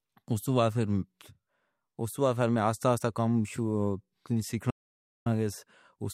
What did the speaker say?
اوس وقت پھر اوس وقت آفتا کم۔ سکھنا سکھنا ہے۔ اوس